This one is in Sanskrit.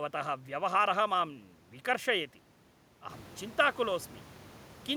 भवतः व्यवहारः मां विकर्षयति। अहं चिन्ताकुलोस्मि ।